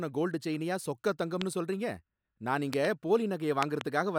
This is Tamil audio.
கோல்டு செயினயா சொக்கத்தங்கம்னு சொல்றீங்க? நான் இங்க போலி நகையை வாங்கிறதுக்காக